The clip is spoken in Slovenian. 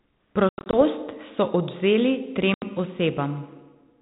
Prostost so odvzeli trem osebam.